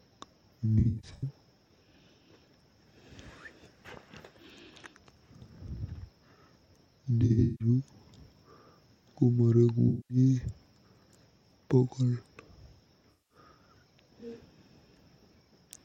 mising. Nechu komarekune bokol.